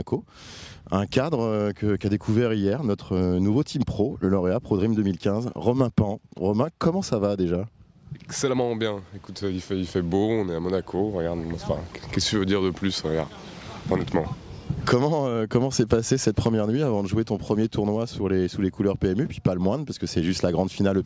Monaco. Un cadre qu'a découvert hier notre nouveau team pro, le lauréat Pro Dream 2015, Romain Pan. Romain, comment ça va déjà Excellemment bien. Écoute, il fait, il fait beau, on est à Monaco. Regarde, qu'est-ce que tu veux dire de plus Regarde, honnêtement. Comment euh, comment s'est passée cette première nuit avant de jouer ton premier tournoi sous les, sous les couleurs PMU, puis pas le moindre, parce que c'est juste la grande finale